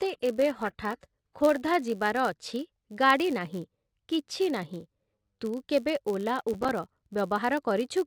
ଏବେ ହଠାତ୍‌ ଖୋର୍ଦ୍ଧା ଯିବାର ଅଛି ଗାଡ଼ି ନାହିଁ, କିଛି ନାହିଁ । ତୁ କେବେ ଓଲା ଉବର ବ୍ୟବହାର କରିଛୁ